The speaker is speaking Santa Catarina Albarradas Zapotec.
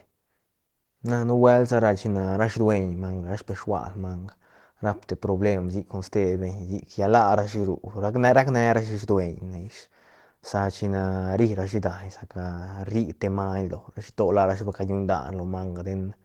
na nubuelt sa china ra dueñ manga ra speshuan manga rap te problem sic con ste beñ sic lla la ra shi ru rac ne rac ne rashi dueñne ish sa china ri rashi daiñ sa ca rri te maiñ lo rashi to larashi ba calluñ dan lo manga den